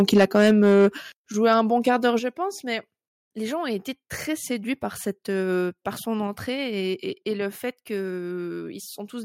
donc il a quand même joué un bon quart d'heure, je pense, mais les gens ont été très séduits par cette par son entrée et, et, le fait que ils se sont tous